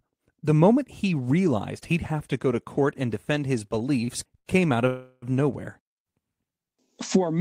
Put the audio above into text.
the moment he realized he'd have to go to court and defend his beliefs came out of nowhere. For